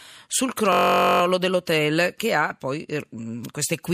sul crollo dell'hotel che ha poi eh, questo